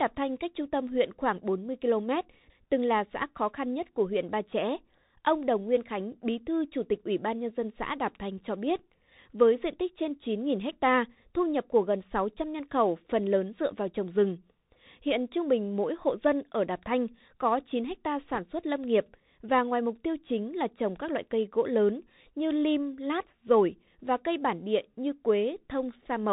Đạp Thanh cách trung tâm huyện khoảng 40 km, từng là xã khó khăn nhất của huyện Ba Chẽ. Ông Đồng Nguyên Khánh, bí thư chủ tịch Ủy ban Nhân dân xã Đạp Thanh cho biết, với diện tích trên 9.000 ha, thu nhập của gần 600 nhân khẩu phần lớn dựa vào trồng rừng. Hiện trung bình mỗi hộ dân ở Đạp Thanh có 9 ha sản xuất lâm nghiệp và ngoài mục tiêu chính là trồng các loại cây gỗ lớn như lim, lát, dổi và cây bản địa như quế, thông, sa mộc